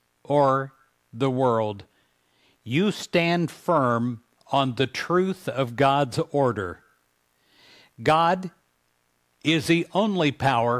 or the world, you stand firm on the truth of God's order. God is the only power